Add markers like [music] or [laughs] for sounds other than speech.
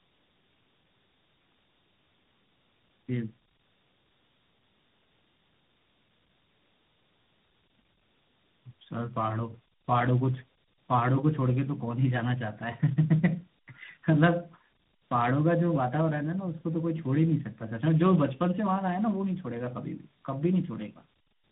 ये सर पहाड़ों पहाड़ों को छ- पहाड़ों को छोड़ के तो कौन ही जाना चाहता है [laughs] मतलब पहाड़ों का जो वातावरण है ना उसको तो कोई छोड़ ही नहीं सकता सच में जो बचपन से वहां आया ना वो नहीं छोड़ेगा कभी भी कभी नहीं छोड़ेगा